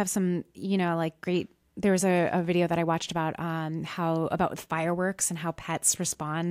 have some you know like great there was a, a, video that I watched about um, how about fireworks and how pets respond